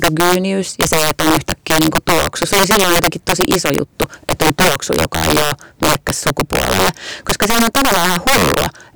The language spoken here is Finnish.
androgyynius ja se, että on yhtäkkiä niin kuin tuoksu. Se oli silloin jotenkin tosi iso juttu, että on tuoksu, joka ei ole millekäs sukupuolelle. Koska sehän on tavallaan ihan hullua,